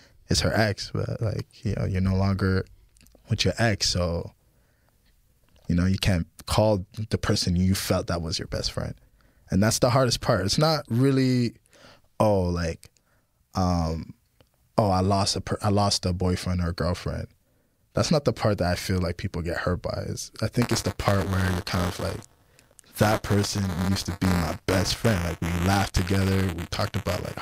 it's her ex, but like you know, you're no longer with your ex, so you know you can't call the person you felt that was your best friend, and that's the hardest part. It's not really, oh, like, um, oh, I lost a per- I lost a boyfriend or girlfriend. That's not the part that I feel like people get hurt by. Is I think it's the part where you're kind of like, that person used to be my best friend. Like we laughed together, we talked about like